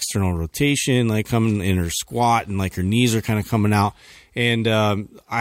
external rotation like coming in her squat and like her knees are kind of coming out and um, I